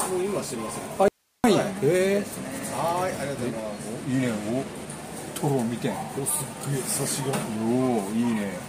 もう今してませんあないんや、はい、ええはいありがとうございますいいねおトロ見てん。おすっげえ差しがおおいいね